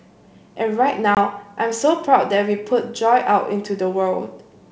and right now I'm so proud that we put joy out into the world